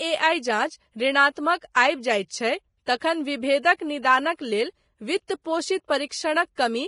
जाँच ऋणात्मक आबि जाइत छै तखन विभेदक निदानक लेल वित्त पोषित परीक्षणक कमी